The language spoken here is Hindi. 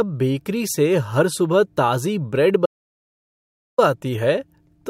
बेकरी से हर सुबह ताज़ी ब्रेड आती है